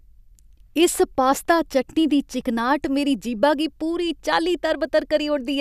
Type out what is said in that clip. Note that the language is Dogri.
इस पास्ता चटनी दी चिकनाह्ट मेरी जीह्बा गी पूरी चाल्ली तर बतर करी ओड़दी